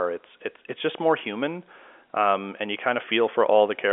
It's it's it's just more human, um, and you kind of feel for all the characters